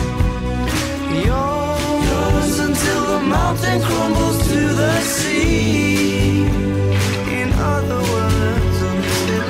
and crumbles to the sea.